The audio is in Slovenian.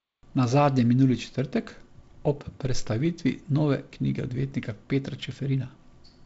Nazadnje minuli četrtek, ob prestavitvi nove knjige odvetnika Petra Čeferina.